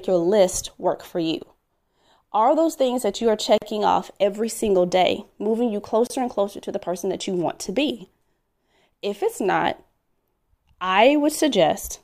your list work for you. Are those things that you are checking off every single day moving you closer and closer to the person that you want to be? If it's not, I would suggest,